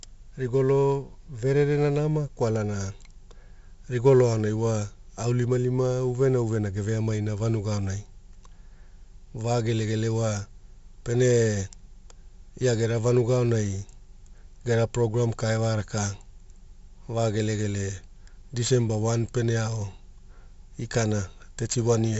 rigolo vererena nama kwalana rigolo aonai wa aonilimalima uvena geveamaina vanuga aonai va gegele wa, pene ia gere vanuga aonai gera progaram ka geve rakana va gelegele December Wani pene ao ikana Tetiwaniai